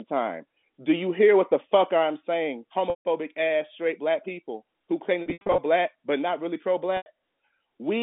time. Do you hear what the fuck I'm saying? Homophobic ass straight black people who claim to be pro black, but not really pro black. We